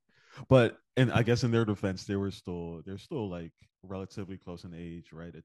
but and I guess in their defense, they were still they're still like relatively close in age, right? It's